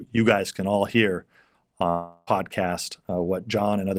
you guys can all hear on podcast uh, what John and other